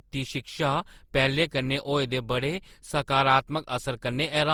वित्ती शिक्षा पैह्‌लें कन्नै होए दे बड़े सकारात्मक असर कन्नै